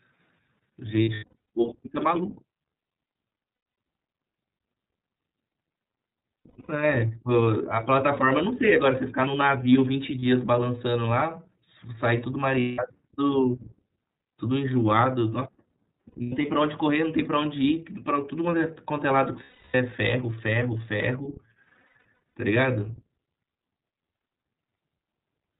Gente, o povo fica maluco, né? Tipo, A plataforma, não sei, agora você ficar num navio 20 dias balançando lá, sair tudo mareado, tudo, tudo enjoado, Não tem pra onde correr, não tem pra onde ir, tudo, pra, tudo quanto é quanto é lado que você é ferro, ferro, ferro, tá ligado?